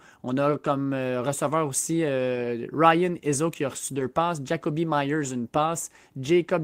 On a comme euh, receveur aussi Ryan Izzo qui a reçu deux passes, Jacoby Myers une passe, Jacob